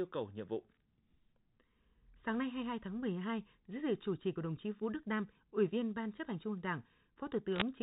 cầu nhiệm vụ. Sáng nay 22 tháng 12, dưới sự chủ trì của đồng chí Vũ Đức Nam Ủy viên Ban chấp hành Trung ương Đảng, Phó Thủ tướng Chính